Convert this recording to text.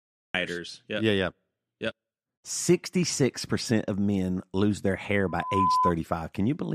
rioters. Yep. Yeah, yeah. 66% of men lose their hair by age 35. Can you believe